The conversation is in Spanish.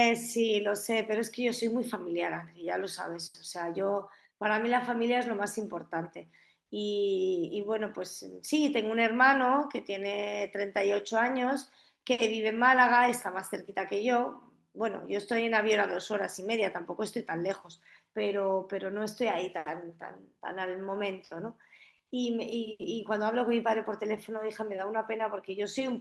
sí, lo sé, pero es que yo soy muy familiar, Ángel, ya lo sabes. O sea, yo, para mí la familia es lo más importante. Y, y bueno, pues mm, sí, tengo un hermano que tiene 38 años, que vive en Málaga, está más cerquita que yo. Bueno, yo estoy en avión a dos horas y media, tampoco estoy tan lejos, pero, pero no estoy ahí tan, tan, tan al momento, ¿no? Y, me- y- y cuando hablo con mi padre por teléfono, hija, me da una pena porque yo soy un